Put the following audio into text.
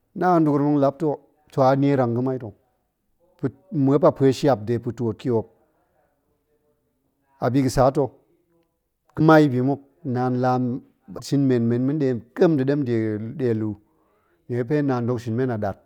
na a nda̱gurum tong lap ta̱ ho, toh a nierang ga̱ma ta̱ pa̱ mmuop a pueshap de pa̱twoot tyop, a ɓiga̱ sa ta̱ ga̱mai bi muk naan la shin men men ma̱ɗe kem nda̱ ɗem de ɗielu, nnie ga̱pe naan dok shin men a ɗat,